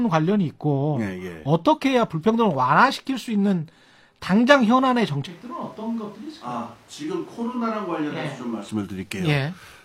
관련이 있고 예, 예. 어떻게 해야 불평등을 완화시킬 수 있는 당장 현안의 정책들은 어떤 것들이 있을까요? 아, 지금 코로나랑 관련해서 예. 좀 말씀을 드릴게요. 예.